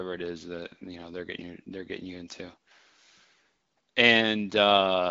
it is that you know they're getting you, they're getting you into. And uh,